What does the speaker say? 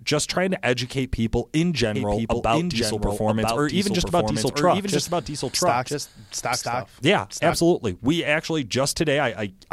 just trying to educate people in general about diesel performance or even just about diesel trucks. Just stock stock stuff. Yeah, absolutely. We actually just today I, I,